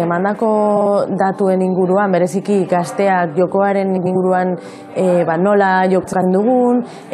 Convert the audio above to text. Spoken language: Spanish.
emandako datuen inguruan, bereziki gazteak jokoaren inguruan E, ba, nola jokatzen dugun,